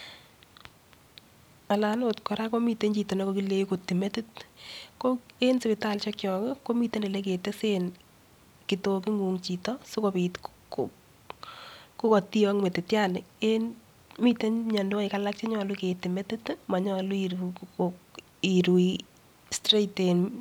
Alan agot kora komitei chito ne nyolu kotei metit, ko en sipitalishekchok, komiten ole ketesen kitogung'ung chito sikobit kokatiok metit. Yani miten mianwek alk che che keetei metit, manyolu iru staight